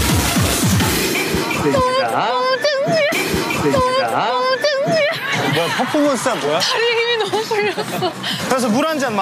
뭐야 퍼포먼스야 뭐야? 다리 힘이 너무 풀렸어. 그래서 물 한 잔